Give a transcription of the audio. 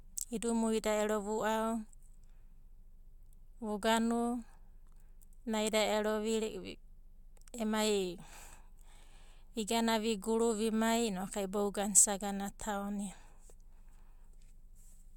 idumuida ero vu'ao. naida ero vigana viguru vimai inoku ai bouganai isagana taonina.